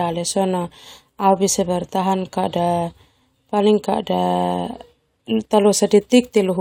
dale sona au bisa bertahan losa detik telu